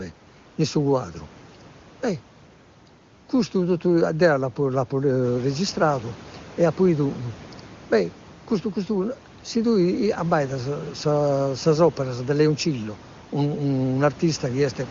in su quadru, e custu totu deo l'apo l'apo registradu e apo idu, beh custu custu, si tue abbaidas sas operas de Leoncillo, un un'artista chi est